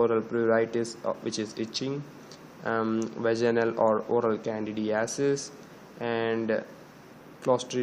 oral pruritus uh, which is itching um, vaginal or oral candidiasis and Clostridium